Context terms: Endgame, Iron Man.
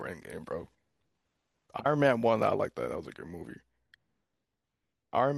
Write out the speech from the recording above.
Endgame, bro. Iron Man 1, I like that. That was a good movie. Iron